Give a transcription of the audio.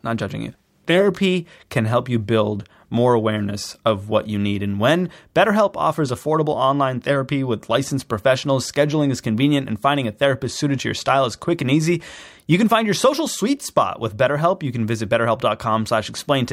not judging you. Therapy can help you build more awareness of what you need and when. BetterHelp offers affordable online therapy with licensed professionals. Scheduling is convenient, and finding a therapist suited to your style is quick and easy. You can find your social sweet spot with BetterHelp. You can visit BetterHelp.com/explain